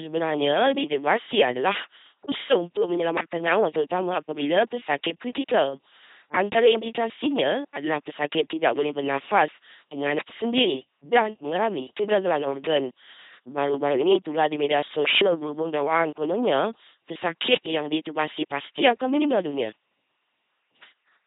sebenarnya diintubasi adalah usul untuk menyelamatkan nyawa terutama apabila pesakit kritikal. Antara indikasinya adalah pesakit tidak boleh bernafas dengan sendiri dan mengalami kegagalan organ. Baru-baru ini itulah di media sosial berhubung dawaan kononnya pesakit yang diintubasi pasti akan meninggal dunia.